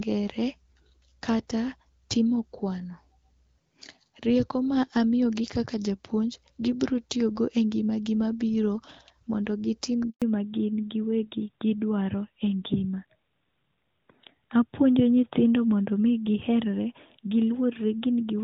ngere kata timo kwano. Rieko ma amiyogi kaka japuonj, gibiro tiyogo engima gi mabiro mondo gitim gima gin giwegi gidwaro engima. Apuonjo nyithindo mondo mi giher re, giluor re gin